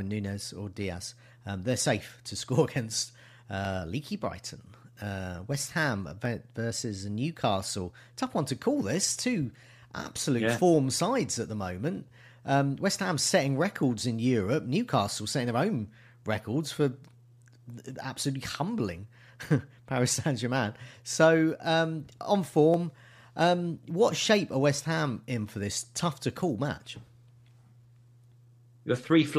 Nunez or Diaz. Um, they're safe to score against uh, leaky Brighton, uh, West Ham versus Newcastle. Tough one to call this. Two absolute yeah. form sides at the moment. Um, West Ham setting records in Europe. Newcastle setting their own records for absolutely humbling Paris Saint Germain. So um, on form. Um, what shape are West Ham in for this tough to call match? You have got three